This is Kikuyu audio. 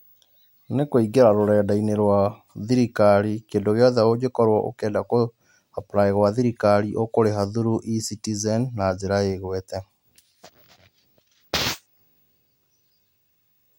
nĩ kũĩngĩra rũrenda-inĩ rwa thĩrikarĩ kĩndũ gĩothe ũngĩkorwo ũkĩenda kũ apply gwa thĩrikari ũkũrĩha through Ecitizen na njĩra igwete.